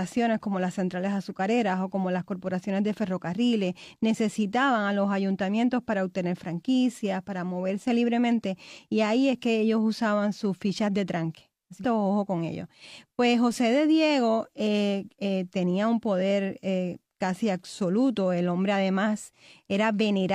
como las centrales azucareras o como las corporaciones de ferrocarriles necesitaban a los ayuntamientos para obtener franquicias, para moverse libremente, y ahí es que ellos usaban sus fichas de tranque. Así ojo con ellos. Pues José de Diego eh, eh, tenía un poder casi absoluto. El hombre además era venerado